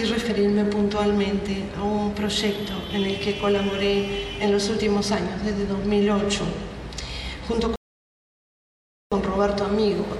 referirme puntualmente a un proyecto en el que colaboré en los últimos años, desde 2008, junto con Roberto Amigo,